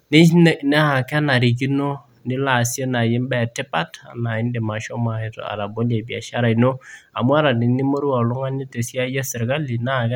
naa kenarikino nilo naaji aasie mbaa etipat ,naa indim naaji ashomo atabolie biashara ino amu ata tinimorua oltungani otii esiai esirkali naa